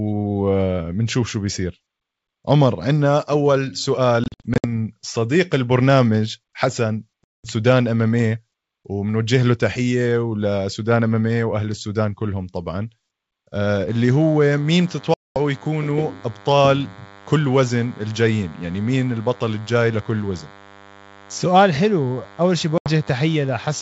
وبنشوف آه، شو بيصير عمر عنا اول سؤال من صديق البرنامج حسن سودان ام ام إيه، وبنوجه له تحيه ولسودان ام ام إيه واهل السودان كلهم طبعا آه، اللي هو مين تتوقعوا يكونوا ابطال كل وزن الجايين يعني مين البطل الجاي لكل وزن سؤال حلو اول شيء بوجه تحيه لحسن